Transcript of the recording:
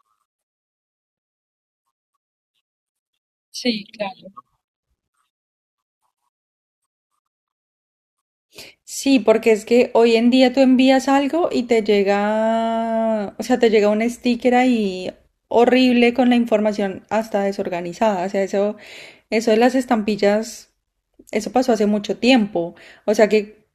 Sí, claro. Sí, porque es que hoy en día tú envías algo y te llega, o sea, te llega un sticker ahí horrible con la información hasta desorganizada. O sea, eso Eso de las estampillas, eso pasó hace mucho tiempo. O sea que,